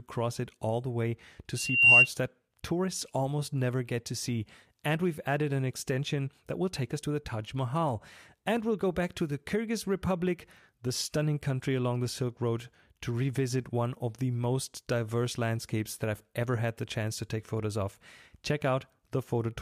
cross it all the way to see parts that tourists almost never get to see. And we've added an extension that will take us to the Taj Mahal. And we'll go back to the Kyrgyz Republic, the stunning country along the Silk Road, to revisit one of the most diverse landscapes that I've ever had the chance to take photos of. Check out the photo